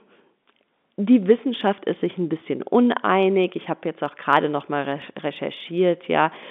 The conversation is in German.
die Wissenschaft ist sich ein bisschen uneinig. Ich habe jetzt auch gerade noch mal recherchiert, ja,